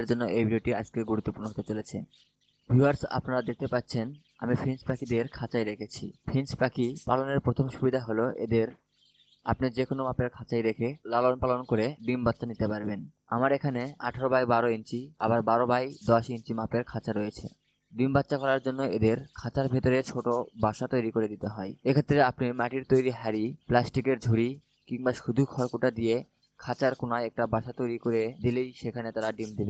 জন্য এই ভিডিওটি আজকে গুরুত্বপূর্ণ হতে চলেছে ভিউয়ার্স আপনারা দেখতে পাচ্ছেন আমি ফিন্স পাখিদের খাঁচায় রেখেছি ফিন্স পাখি পালনের প্রথম সুবিধা হলো এদের আপনি যে কোনো মাপের খাঁচাই রেখে লালন পালন করে ডিম বাচ্চা নিতে পারবেন আমার এখানে আঠারো বাই বারো ইঞ্চি আবার বারো বাই দশ ইঞ্চি মাপের খাঁচা রয়েছে ডিম বাচ্চা করার জন্য এদের খাঁচার ভেতরে ছোট বাসা তৈরি করে দিতে হয় এক্ষেত্রে আপনি মাটির তৈরি হাড়ি প্লাস্টিকের ঝুড়ি কিংবা শুধু খড়কুটা দিয়ে খাঁচার কোনায় একটা বাসা তৈরি করে দিলেই সেখানে তারা ডিম দেবে